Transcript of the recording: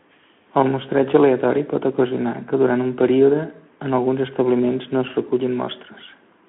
El mostreig aleatori pot ocasionar que, durant un període, en alguns establiments no es recullin mostres.